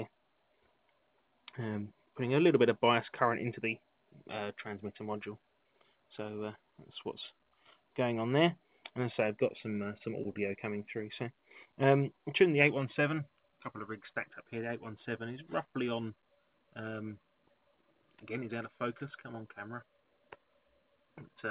Um, putting a little bit of bias current into the uh, transmitter module. So uh, that's what's going on there. And as I say, I've got some uh, some audio coming through. So um, I'm tuning the 817, a couple of rigs stacked up here. The 817 is roughly on um, again, he's out of focus. Come on, camera. But, uh,